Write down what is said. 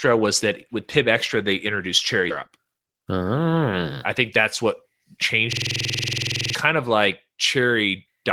was that with Pibb Extra, they introduced cherry syrup. Mm. I think that's what changed kind of like cherry